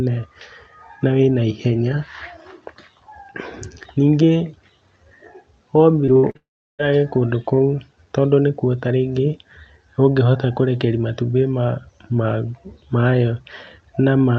na wĩ na ihenya. Ningĩ wũmbirwo wũikarage kũndũ kũu, tondũ nĩkuo ta rĩngĩ ũngĩhota kũrekeria matumbĩ mayo